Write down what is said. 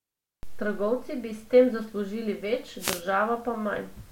Trgovci bi s tem zaslužili več, država pa manj.